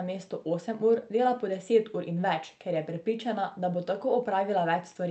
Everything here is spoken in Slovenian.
namesto osem ur dela po deset ur in več, ker je prepričana, da bo tako opravila več stvari.